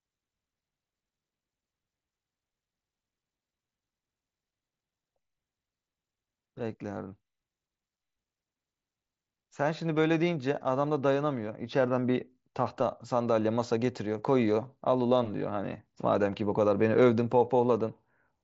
Beklerdim. Sen şimdi böyle deyince adam da dayanamıyor. İçeriden bir tahta sandalye masa getiriyor koyuyor. Al ulan diyor hani madem ki bu kadar beni övdün pohpohladın. Bu